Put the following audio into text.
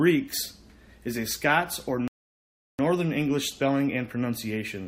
"Breeks" is a Scots or northern English spelling and pronunciation.